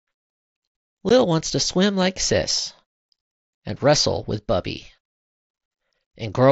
Lil wants to swim like Sis and wrestle with Bubby and grow